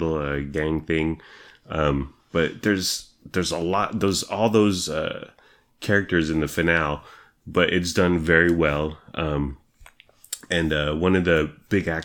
little uh, gang thing. Um, but there's there's a lot those all those uh, characters in the finale, but it's done very well. Um, and uh, one of the big